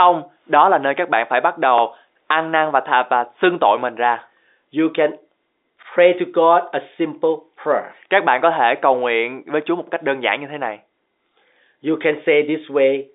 không, đó là nơi các bạn phải bắt đầu ăn năn và thà và xưng tội mình ra. You can pray to God a simple prayer. Các bạn có thể cầu nguyện với Chúa một cách đơn giản như thế này. You can say this way